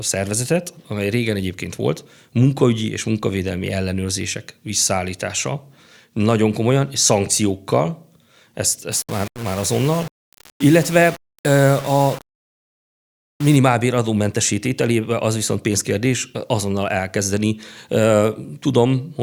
szervezetet, amely régen egyébként volt, munkaügyi és munkavédelmi ellenőrzések visszaállítása, nagyon komolyan, és szankciókkal, ezt, ezt már, már azonnal, illetve a minimálbér adómentesé tételébe, az viszont pénzkérdés, azonnal elkezdeni. Tudom,